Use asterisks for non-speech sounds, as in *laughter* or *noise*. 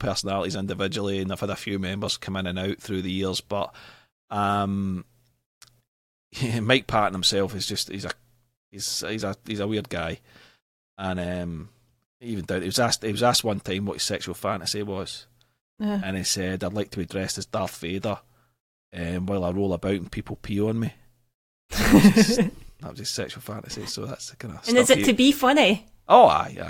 personalities individually, and they have had a few members come in and out through the years. But um, *laughs* Mike Patton himself is just he's a he's he's a he's a weird guy, and um, even down he was asked he was asked one time what his sexual fantasy was, yeah. and he said I'd like to be dressed as Darth Vader um, while I roll about and people pee on me. Just, that was his *laughs* sexual fantasy, so that's the kind of. And is it to be funny? Oh, aye, aye.